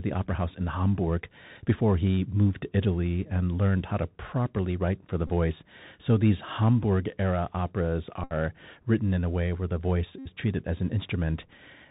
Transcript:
the Opera House in Hamburg before he moved to Italy and learned how to properly write for the voice. So these Hamburg era operas are written in a way where the voice is treated as an instrument.